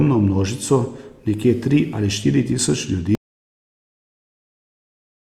množico, nekje tri ali štiri tisoč ljudi